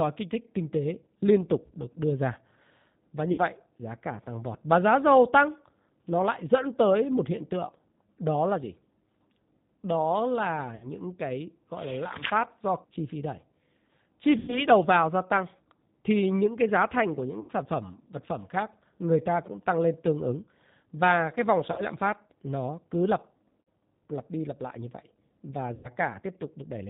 gói kích thích kinh tế liên tục được đưa ra và như vậy giá cả tăng vọt và giá dầu tăng nó lại dẫn tới một hiện tượng đó là gì? Đó là những cái gọi là lạm phát do chi phí đẩy. Chi đầu vào gia tăng thì những cái giá thành của những sản phẩm vật phẩm khác người ta cũng tăng lên tương ứng và cái vòng xoáy lạm phát nó cứ lặp lặp đi lặp lại như vậy và cả tiếp tục được đẩy lên